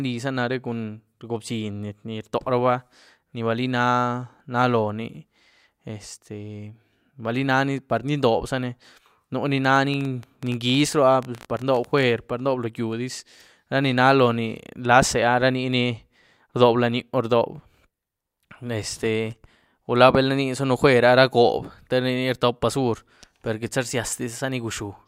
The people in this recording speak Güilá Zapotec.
liza nare cun coobziny ni-ni rtoorabá ní bali nah loóni este bali nani par indoobzani, nuni naní ni ngyiéz rúá par ndoob juer, par ndoob lo yúdiz, ra ni na loóni lazeeá raniní rdoob lanyú, rdoob, este, gula bal na inizaën juer áh ra goob téh niní rtop basur per queityza rzyiazdi zani gu´xú.